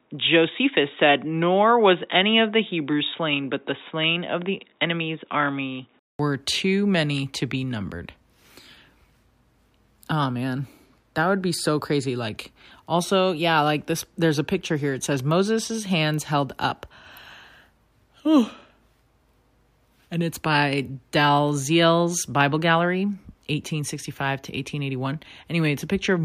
Josephus said, Nor was any of the Hebrews slain, but the slain of the enemy's army were too many to be numbered. Oh man, that would be so crazy. Like, also, yeah, like this. There's a picture here. It says Moses' hands held up. Whew. And it's by Dalziel's Bible Gallery, 1865 to 1881. Anyway, it's a picture of